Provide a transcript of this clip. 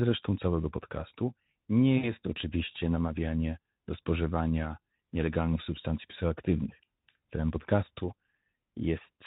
zresztą całego podcastu, nie jest oczywiście namawianie do spożywania nielegalnych substancji psychoaktywnych. Celem podcastu jest